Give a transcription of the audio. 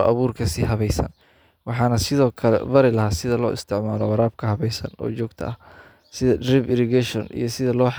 abuurka si habaysan. Waxaana sidoo kale barilaa sida loo isticmaalaa waraabka habaysan oo joogto ah, sida drip irrigation iyo sida loo